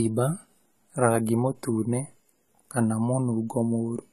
kũimba, rangi mũtune, kana mũnungo mũru.